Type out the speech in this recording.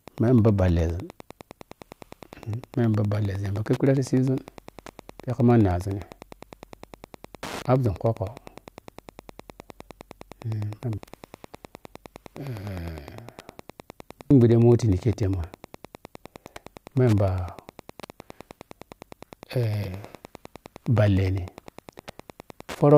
ma yamba ɓhallezun ma yamba ɓhallezun yamba khep kira ti kuzun phep ka ma naazun appzun khukko eh mun ɓhude mun weti nike temo ma yamba eh ɓhalleni foro